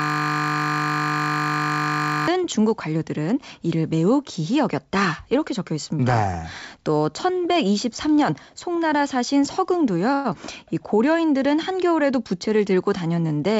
받은 중국 관료들은 이를 매우 기히 여겼다. 이렇게 적혀 있습니다. 네. 또1 1 1823년 송나라 사신 서긍도요. 이 고려인들은 한겨울에도 부채를 들고 다녔는데